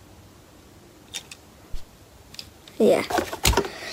Yeah.